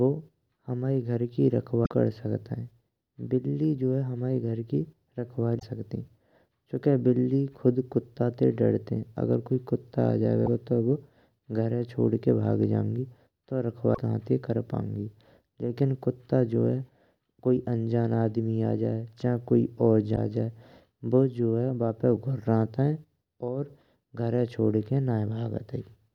ह्माये घर की रख-वालियु कर सकते हैं, बिल्ली जो है ह्माये घर-वालि सकते हैं। चुनके बिल्ली खुद कुत्ता ते डरते हैं अगर कोई कुत्ता आ जाबेगो तो वो घरै छोड़ के भाग जाएंगी, तो रखवाली कहां ते कर पाएंगी। लेकिन कुत्ता जो है कोई अंजान आदमी आए जाए चाहे कोई और आए जाए, वो जो है बापे घुरते हैं और घरै छोड़ के नहीं भागते।